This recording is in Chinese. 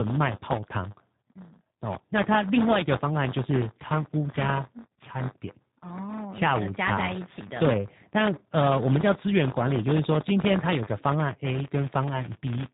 卖泡汤，嗯，哦，那他另外一个方案就是贪污加餐点，哦，下午加在一起的，对，但呃，我们叫资源管理，就是说今天它有一个方案 A 跟方案 B，不